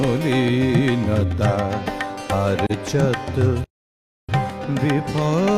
মলিনতা আর যত